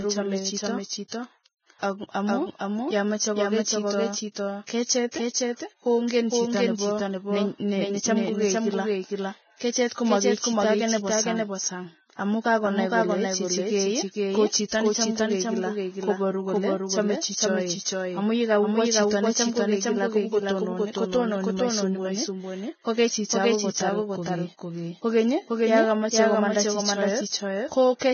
kole chome chito amu- amu yamache kokei chito kechetii kongen chito nebo ne- necham kokei kila kechet koma kei chito ake nebo sang amu kakonai kole chichi keii ko chito necham kokei kila koboru kole chomei chichoee amu yekowo chito necham kokeii kila kopukotononi kotononi maisumbwani, kokei chicho akoi kotar kokee, kokeny ya kamache komanda chichoe, ko